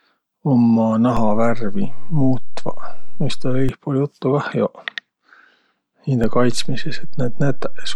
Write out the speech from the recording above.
umma nahavärvi muutvaq. Noist oll' iihpuul juttu kah joq, hindä kaitsmisõst, et näid nätäq es